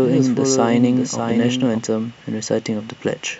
this was followed in the singing of the National Anthem and reciting of the pledge